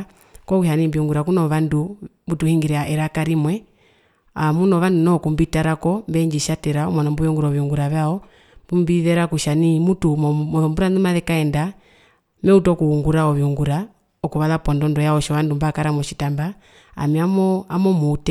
okokutja nai mbiungura kuno vandu mbutuhungira eraka rimwe muno vandu noho kumbitarako mbendjitjatera omwano mbuveungura oviungura vyao pumbizera kutja nai mutu mukuru ozombura ndumazekaenda mutu meutu okungura oviungura okuvasa pondondo yao otjo vandu mbakara motjitamba ami owami oo owami omuute